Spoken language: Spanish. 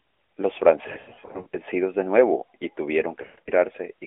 Los franceses fueron vencidos de nuevo y tuvieron que retirarse y